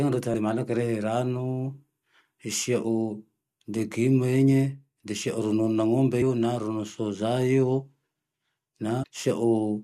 tena te ihina de mangalake rehe rano asiao legimy iny e, de asiao rononon'aombe io na ronono soza io, na asiao